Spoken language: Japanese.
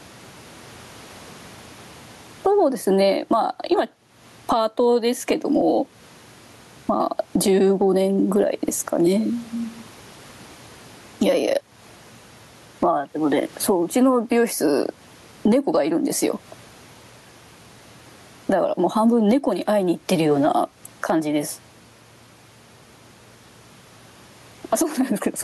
そうですね。まあ、今、パートですけども、まあ、15年ぐらいですかね。いやいや。まあ、でもね、そう、うちの美容室、猫がいるんですよ。だからもう半分猫に会いに行ってるような感じです。あ、そうなんですけど、そ